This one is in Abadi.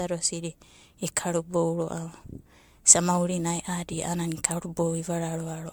da osidi ikarubou ro'ava. Maurina ae'adi a'anana ikarubou ivararo ro'ava.